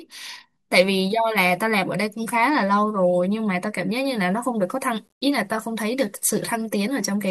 Tại vì do là tao làm ở đây cũng khá là lâu rồi nhưng mà tao cảm giác như là nó không được có thăng, ý là tao không thấy được sự thăng tiến ở trong cái